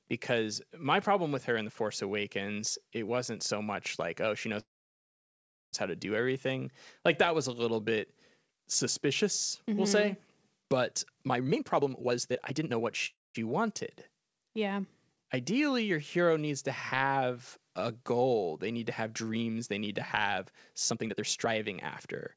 because my problem with her in The Force Awakens, it wasn't so much like, oh, she knows how to do everything. Like that was a little bit suspicious, mm-hmm. we'll say. But my main problem was that I didn't know what she wanted. Yeah. Ideally, your hero needs to have a goal. They need to have dreams. They need to have something that they're striving after.